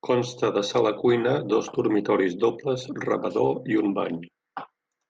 Consta de sala-cuina, dos dormitoris dobles, rebedor i un bany.